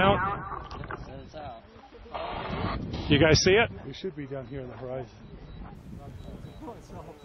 out. You guys see it? We should be down here on the horizon.